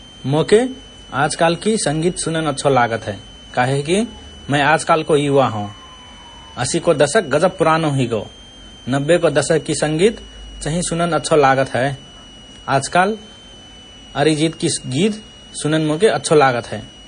मोके आजकालकि संगीत सुनन अच्छो लागत हए । काहेकि मए आजकालको युवा हओं । असिको दशक गजब पुरानो हुइगओ । नब्बेको दशककि संगीत चहिं सुनन अच्छो लागत हए । आजकल अरिजितकि ग्–गीत सुनन मोके अच्छो लागत हए